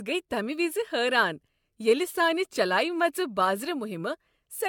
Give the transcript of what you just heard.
گیہ تمہِ وِزِ حیران ییٚلہِ سانہِ چلاومژِ بازٕرِ مُہِمہِ